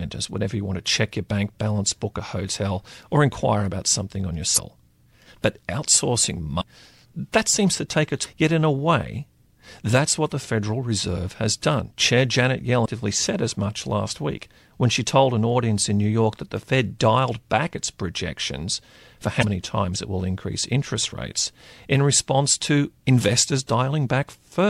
centres whenever you want to check your bank balance, book a hotel, or inquire about something on your cell bill. But outsourcing monetary That seems to take it Yet, in a way, that's what the Federal Reserve has done. Chair Janet Yellen effectively said as much last week when she told an audience in New York that the Fed dialed back its projections for how many times it will increase interest rates in response to investors dialing back